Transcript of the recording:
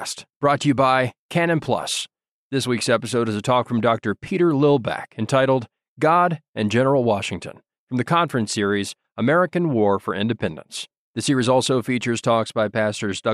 brought to you by Canon Plus. This week's episode is a talk from Dr. Peter Lillback entitled God and General Washington from the conference series American War for Independence. The series also features talks by pastors